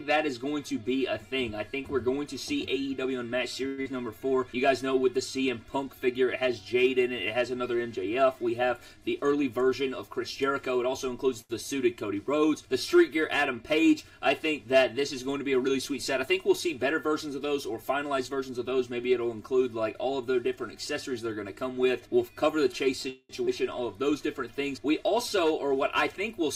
that is going to be a thing. I think we're going to see AEW Unmatched Series number 4. You guys know with the CM Punk figure, it has Jade in it. It has another MJF. We have the early version of Chris Jericho Jericho. It also includes the suited Cody Rhodes, the street gear Adam Page. I think that this is going to be a really sweet set. I think we'll see better versions of those or finalized versions of those. Maybe it'll include like all of their different accessories they're going to come with. We'll cover the chase situation, all of those different things. We also, or what I think we'll